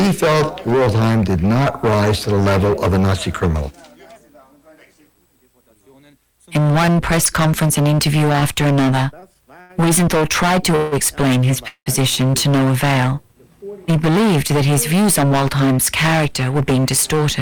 he felt Waldheim did not rise to the level of a Nazi criminal. In one press conference and interview after another, Wiesenthal tried to explain his position to no avail. He believed that his views on Waldheim's character were being distorted.